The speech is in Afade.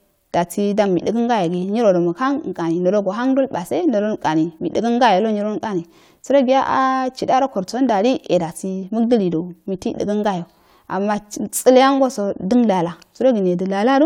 dasi dari mei dəgən gayogi nyrodo mughana alirkaru nodo go hangdo albabe ndodoinkari mei dəgari gayolo nyirol nkani sərogi a a chidaroko ndali e dasi mugdilidu matoi dəgəngayo ama tsə tsəlayangoso dən lala səro gi nedəlaladu